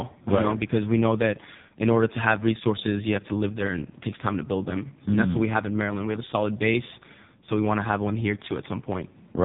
You right. know, because we know that in order to have resources, you have to live there, and it takes time to build them. And that's what we mm. have in Maryland. We have a solid base, so we want to have one here too at some point. Right.